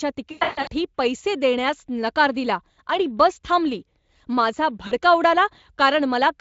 तिकिटासाठी पैसे देण्यास नकार दिला आणि बस थांबली. माझा भडका उडाला कारण मला